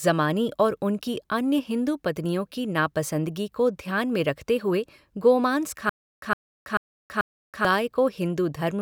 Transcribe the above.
ज़मानी और उनकी अन्य हिंदू पत्नियों की नापसंदगी को ध्यान में रखते हुए गोमांस खाना गाय को हिन्दू धर्म